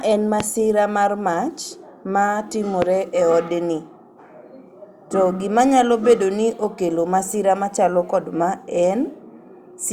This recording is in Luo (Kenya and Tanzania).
en masira mar mach matimore eodni. To gimanyal obedoni okelo masira machalo kod maa en,